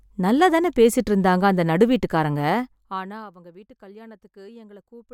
நல்லா தான் பேசிட்டு இருந்தாங்க அந்த நடுவீட்டுக்காரங்க, ஆனா அவங்க வீட்டுக் கல்யாணத்துக்கு எங்கள